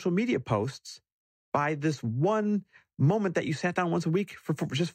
media posts by this one moment that you sat down once a week for, for just